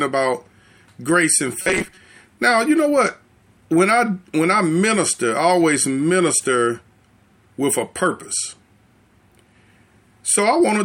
about grace and faith. Now, you know what? When I when I minister, I always minister with a purpose. So I want